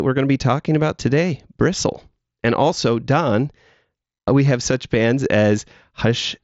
we're going to be talking about today, Bristle. And also, Don, uh, we have such bands as Hush